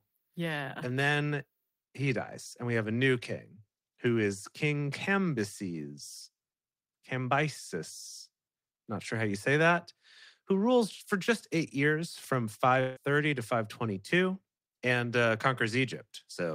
Yeah. And then he dies, and we have a new king who is King Cambyses. Cambyses. Not sure how you say that who rules for just eight years from 530 to 522 and uh, conquers Egypt. So